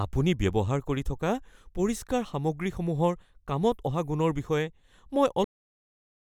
আপুনি ব্যৱহাৰ কৰি থকা পৰিষ্কাৰ কৰা সামগ্ৰীসমূহৰ কামত অহা গুণৰ বিষয়ে মই